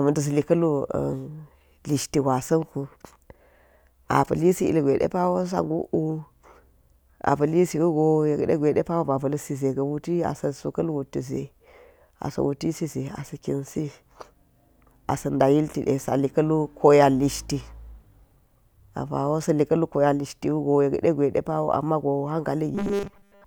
tis ka̱lu listiti gwasin wu, a pa̱li si ilgwe de pawo sa nguk’u a pa̱lisiwu go yek di gwe depawo ba ba̱lsi ze ga̱wuti a sa̱ su ka̱lu wutti ze a sa̱ wuti ze a sa̱ kinsi a sa̱ da̱ yiltide sali klu koyat listiti, a pawo sa̱ li klu ko yat lish ti wugo yek degwe pawoo ama go hankali gi